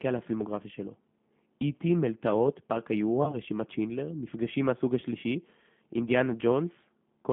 על הפילמוגרפיה שלו. איטי, e מלטעות, פארק היורה, רשימת שינדלר, מפגשים מהסוג השלישי, אינדיאנה ג'ונס, כל